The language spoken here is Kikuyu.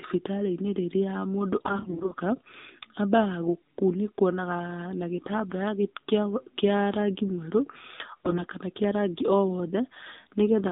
thibitarĩ-inĩ rĩrĩa mũndũ ahurũka, ambaga gũkunĩkwo na gĩtambaya kĩa kĩa rangi mwerũ, ona kana kĩa rangi o wothe, nĩgetha